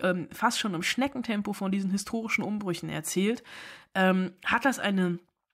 ähm, fast schon im Schneckentempo von diesen historischen Umbrüchen erzählt, ähm, hat das eine